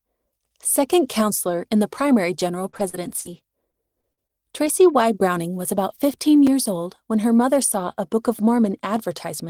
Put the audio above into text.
second counselor in the primary general presidency. Tracy Y. Browning was about 15 years old when her mother saw a Book of Mormon advertisement